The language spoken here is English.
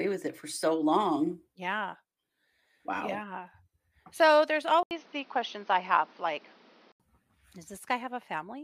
with it for so long. Yeah. Wow. Yeah. So there's always the questions I have like, does this guy have a family?